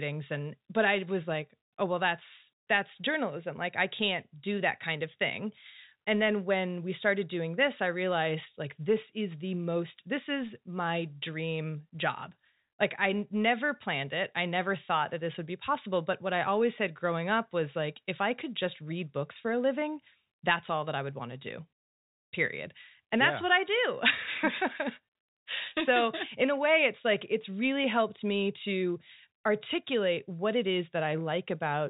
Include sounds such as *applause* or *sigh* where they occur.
writings and but i was like oh well that's that's journalism like i can't do that kind of thing and then when we started doing this, I realized like this is the most, this is my dream job. Like I never planned it. I never thought that this would be possible. But what I always said growing up was like, if I could just read books for a living, that's all that I would want to do, period. And that's yeah. what I do. *laughs* so, in a way, it's like, it's really helped me to articulate what it is that I like about